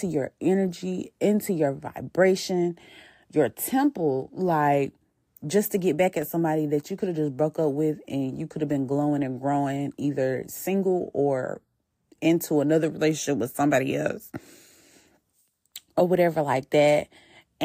your energy, into your vibration, your temple, like just to get back at somebody that you could have just broke up with and you could have been glowing and growing either single or into another relationship with somebody else or whatever like that